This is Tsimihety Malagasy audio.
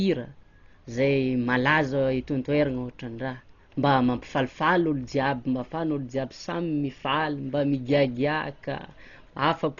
zay malaza eto an-toairagna ohatran-draha, mba mampifalifaly ôlo jiaby mba afahan'ôlo jiaby samy mifaly, mba migiagiaka, afapô